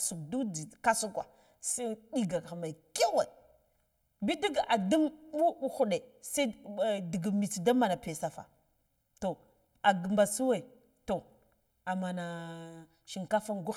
sukdu ngik kasukwa se nɗi gaka mekyauwa bidig adum ɓuɓa khuɗa se dig mitse daman pesata toh amɓesuwe toh amana shinkafangugh